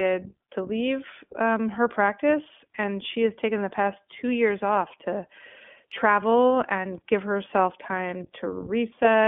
to leave um, her practice, and she has taken the past two years off to travel and give herself time to reset